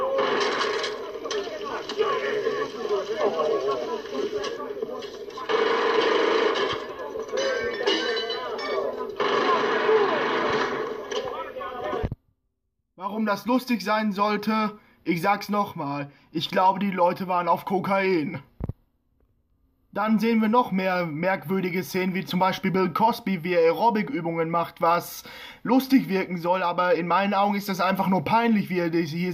Warum das lustig sein sollte, ich sag's nochmal. Ich glaube, die Leute waren auf Kokain. Dann sehen wir noch mehr merkwürdige Szenen, wie zum Beispiel Bill Cosby, wie er Aerobic-Übungen macht, was lustig wirken soll, aber in meinen Augen ist das einfach nur peinlich, wie er hier